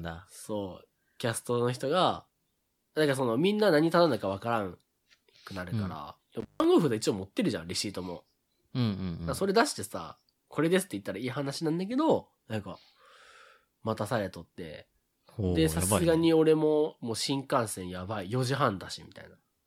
だ。そう、キャストの人が、なんかその、みんな何頼んだかわからんくなるから、号札一応持ってるじゃん、レシートも。うんうん、うん。それ出してさ、これですって言ったらいい話なんだけど、なんか、待たされとって、で、さすがに俺も、もう新幹線やばい、4時半だし、みたい